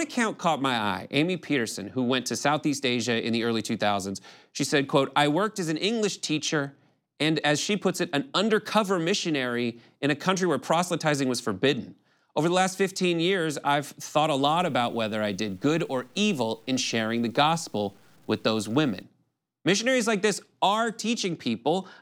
account caught my eye, Amy Peterson, who went to Southeast Asia in the early 2000s. She said, quote, I worked as an English teacher and, as she puts it, an undercover missionary in a country where proselytizing was forbidden. Over the last 15 years, I've thought a lot about whether I did good or evil in sharing the gospel with those women. Missionaries like this are teaching people